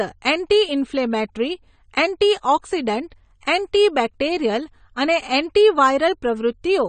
anti inflammatory, anti oxidant, anti bacterial અને antiviral પ્રવૃત્તિઓ